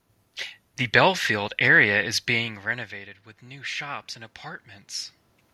The Belfield area is being renovated with new shops and apartments.